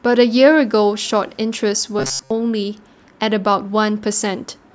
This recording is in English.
but a year ago short interest was only at about one per cent